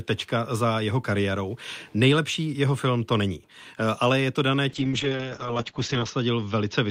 tečka za jeho kariérou. Nejlepší jeho film to není. Eh, ale je to dané tím, že Laťku si nasadil velice